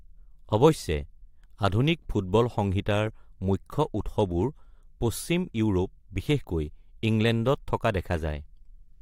অৱশ্যে, আধুনিক ফুটবল সংহিতাৰ মুখ্য উৎসবোৰ পশ্চিম ইউৰোপ, বিশেষকৈ ইংলেণ্ডত থকা দেখা যায়।